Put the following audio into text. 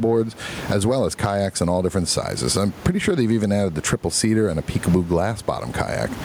boards, as well as kayaks in all different sizes. I'm pretty sure they've even added the triple cedar and a peekaboo glass bottom kayak.